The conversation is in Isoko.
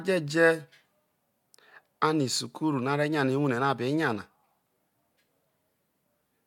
ajeje ano isukulu no̱ a re nya na wuhre no̱ abe nya na